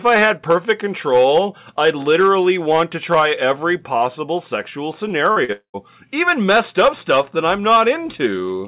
I had perfect control, I'd literally want to try every possible sexual scenario, even messed up stuff that I'm not into.